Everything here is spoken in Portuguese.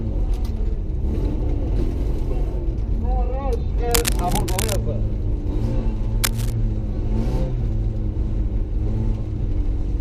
à Bordaleza.